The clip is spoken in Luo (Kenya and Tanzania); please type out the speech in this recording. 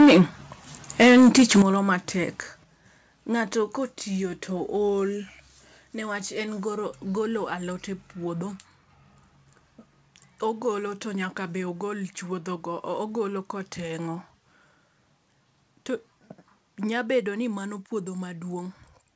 en tich moro matek. Ng'ato kotiyo to ol newach en goro golo alot e puodho ogolo to nyaka be ogol chuoidho go ogolo toteng'o . Nya bedo ni mano puodho maduong'